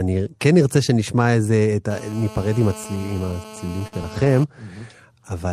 אני כן ארצה שנשמע איזה, את ה, ניפרד עם, הצליל, עם הצלילים שלכם, mm-hmm. אבל